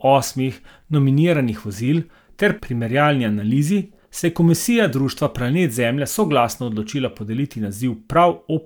osmih nominiranih vozil ter primerjalni analizi, se je komisija društva Planet Zemlja soglasno odločila podeliti naziv prav